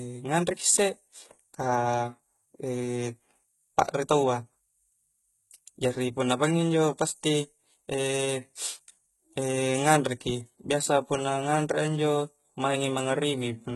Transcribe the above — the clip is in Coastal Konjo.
angnganre ki issek ka pakre tawwa, jari punna bngngi injo pasti angnganreki, punna nganre ki injo pasti maing mangaribi, punna